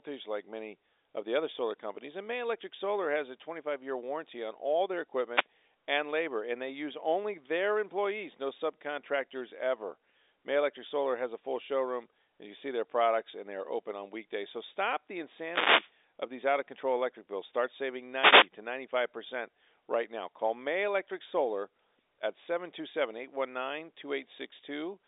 voltage like many of the other solar companies. And May Electric Solar has a 25 year warranty on all their equipment and labor, and they use only their employees, no subcontractors ever. May Electric Solar has a full showroom, and you see their products, and they are open on weekdays. So stop the insanity of these out of control electric bills. Start saving 90 to 95% right now. Call May Electric Solar at 727 819 2862.